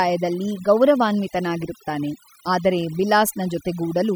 ಸಮುದಾಯದಲ್ಲಿ ಗೌರವಾನ್ವಿತನಾಗಿರುತ್ತಾನೆ, ಆದರೆ ವಿಲಾಸ್‌ನ ಜೊತೆಗೂಡಲು